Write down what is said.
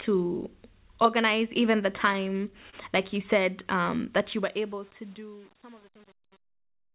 to organize even the time like you said um, that you were able to do some of the things that you did in the summer because